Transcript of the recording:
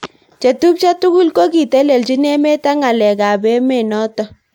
Chetubjo tugul kokiteleljin emet ak ngalek ab emet notok.